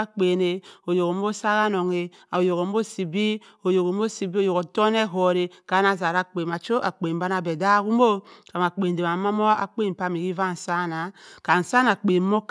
akpen-a oyok omo asannong-a oyok omo sibi, oyok omo sibi oyok otonna euott-a ko annan bi cho akpen hanna be daak wumo kam san akpen